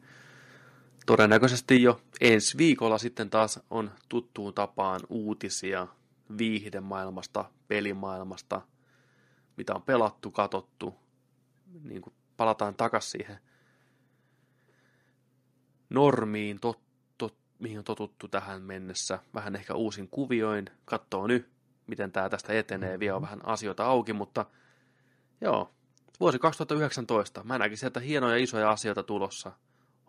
Todennäköisesti jo ensi viikolla sitten taas on tuttuun tapaan uutisia viihdemaailmasta, pelimaailmasta, mitä on pelattu, katottu. Niin kuin palataan takaisin siihen normiin, tot, tot, mihin on totuttu tähän mennessä, vähän ehkä uusin kuvioin, katsoo nyt, miten tämä tästä etenee, mm-hmm. vielä on vähän asioita auki, mutta joo, vuosi 2019, mä näkin sieltä hienoja isoja asioita tulossa,